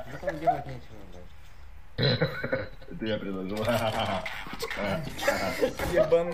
делать нечего, блядь. Это я предложил. Ебанат